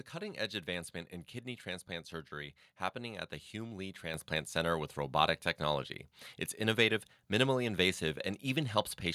a cutting edge advancement in kidney transplant surgery happening at the Hume Lee Transplant Center with robotic technology. It's innovative, minimally invasive, and even helps